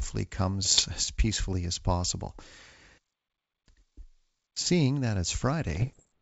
hopefully comes as peacefully as possible. Seeing that it's Friday,